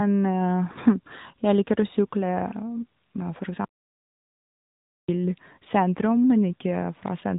Men jeg liker å sykle, ja, for eksempel til sentrum, men ikke fra